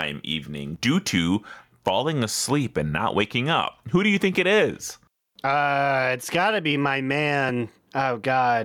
evening due to falling asleep and not waking up? Who do you think it is? Uh, it's got to be my man, Oh God,